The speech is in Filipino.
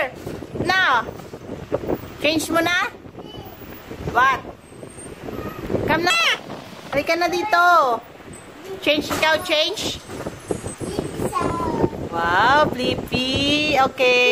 Now. Change mo na? What? Come na. Halika na dito. Change ikaw, change. Wow, Blippi. Okay.